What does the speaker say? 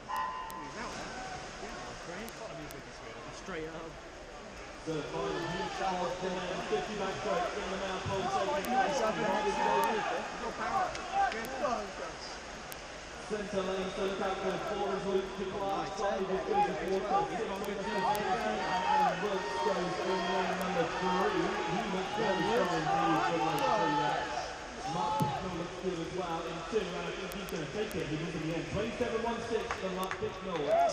there. Yeah, great. What a music is really. Straight up. The final huge shower and 50 back stroke in the mouth hole. Oh, my goodness, I've been having to power. Good focus. Centre lane, third backman, four is Luke Nicholas, five is Joseph Walker, six is and Brooks goes in lane number three. He looks very strong indeed from lane three through as well in two, and I think he's going to take it. He was in the end.